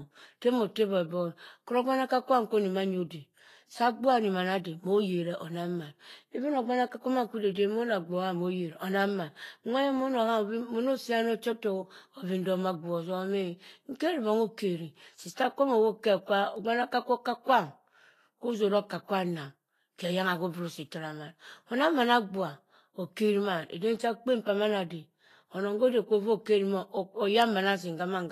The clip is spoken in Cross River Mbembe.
Teh mo teh beh obok e. kheri ogbanaka kwam kwo oni ma ode, sa agbuha ani man ade moyinre anaong mann. Even ogbanaka kwa mann kwidide dah agbuha nimaan ade mo yireh orang mann nwani mono ham, mono osi yan ocha otok o? Abi nsoma agbuh ozom eh. Nkeri bongha okeri sister kwam owop keh ogbanaka kwo okka-kwum ozora akka kwam nnam. Ghe eyangha kho oboro osii tara mann. onang mann agbuha, akerr mann heden cha akpen pamar adeh. onong hode kwo vaa okeri maa oyak manah azim hamman